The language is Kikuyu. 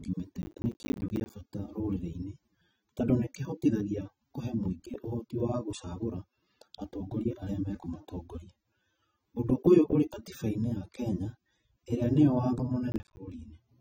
mĩtĩ nĩ kĩndũ gĩa bata rũrĩrĩ-inĩ, tondũ nĩkĩhotithagia kũhe mũingĩ ũhoti wa gũcagũra atongoria arĩa mekũmatongoria. ũndu ũyũ ũrĩ katiba-inĩ ya Kenya ĩrĩa nĩyo watho mũnene bũrũri-inĩ.